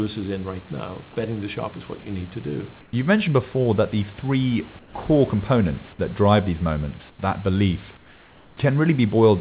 Lewis is in right now, betting the shop is what you need to do. You've mentioned before that the three core components that drive these moments, that belief, can really be boiled